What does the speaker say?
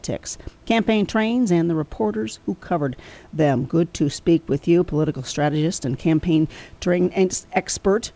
Politics Campaign Trains and the Reporters Who Covered Them. Good to speak with you, political strategist and campaign train expert,